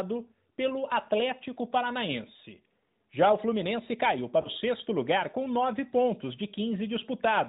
pelo Atlético Paranaense. Já o Fluminense caiu para sexto lugar com nove pontos de 15 disputados,